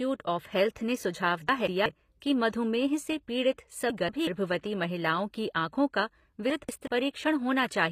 Of Health ने सुझाव दिया है कि मधुमेह से पीड़ित सभी गर्भवती महिलाओं की आँखों का विस्तृत परीक्षण होना चाहिए।